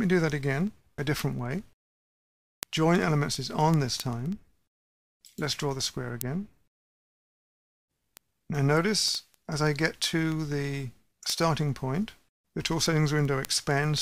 me do that again, a different way. Join elements is on this time. Let's draw the square again. Now notice, as I get to the starting point, the Tool Settings window expands